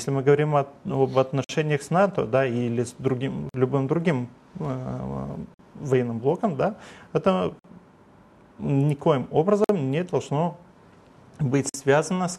мы говорим о, об отношениях с НАТО да, или с другим, любым другим э, военным блоком, да, это никоим образом не должно быть связано с